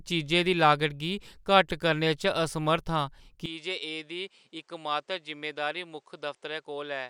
चीजै दी लागत गी घट्ट करने च असमर्थ आं की जे एह्दी इकमात्त‌र जिम्मेदारी मुक्ख दफतरै कोल ऐ।